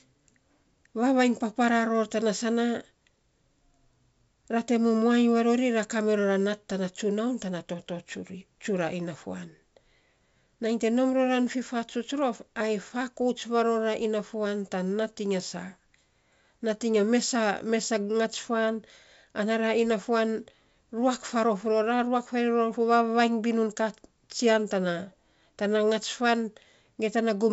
vavainy papara ror tana sana, ra te mumua iny varori, ra kamiror a nat tana tsunauun tana toto tsuri tsura inafuan. Nainy te nom roran fifatsuts rof, ai fakauts varora inafuan tan nating a saa, nating a mesa mesa ngats fan, ana ra inafuan, ruak faarof ror. Ra ruak faarei ror fo vavainy binun katsian tana ngat fan ge tana gum